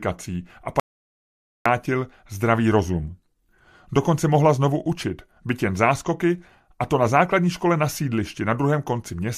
komplikací a paní vrátil zdravý rozum. Dokonce mohla znovu učit, byť jen záskoky, a to na základní škole na sídlišti na druhém konci